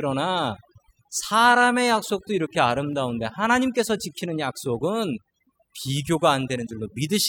그러나 사람의 약속도 이렇게 아름다운데 하나님께서 지키는 약속은 비교가 안 되는 줄로 믿으시기